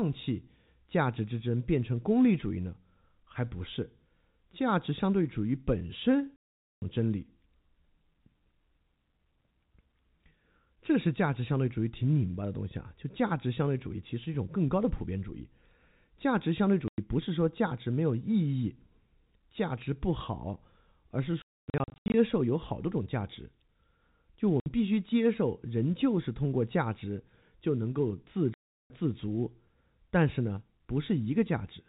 弃价值之争，变成功利主义呢？还不是。价值相对主义本身种真理，这是价值相对主义挺拧巴的东西啊！就价值相对主义其实一种更高的普遍主义。价值相对主不是说价值没有意义、价值不好，而是说我们要接受有好多种价值，就我们必须接受人就是通过价值就能够自自足，但是呢，不是一个价值，